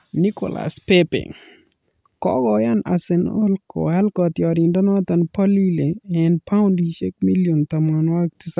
Nicholas Pepe:Kokoyan Arsenal koal kotioriendenoto bo Lille eng paundisiek million tamanwokik tisab